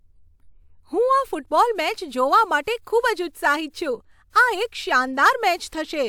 હું આ football match જોવા માટે ખૂબ જ ઉત્સાહિત છું! આ એક શાનદાર મેચ થશે.